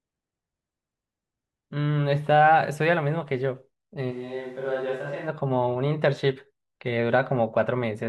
Mm, está, estudia lo mismo que yo, eh, pero allá está haciendo como un internship que dura como cuatro meses.